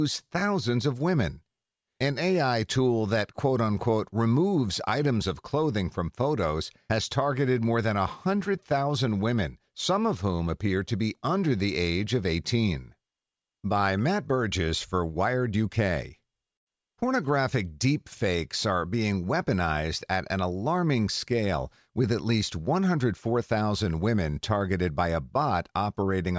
thousands of women. An AI tool that quote unquote removes items of clothing from photos has targeted more than 100,000 women, some of whom appear to be under the age of 18. By Matt Burgess for Wired UK. Pornographic deepfakes are being weaponized at an alarming scale, with at least 104,000 women targeted by a bot operating